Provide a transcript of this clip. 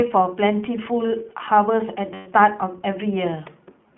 for plentiful harvest at start of every year